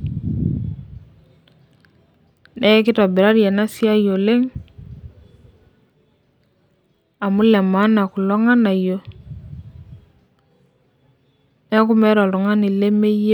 Neeku kitobirari ena siai oleng' amu ile maana nganayio neeku meeta oltung'ani loyio